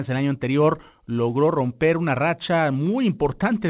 el año anterior logró romper una racha muy importante